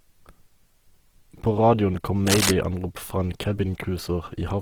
På radioen kom mayday-anrop fra en cabincruiser i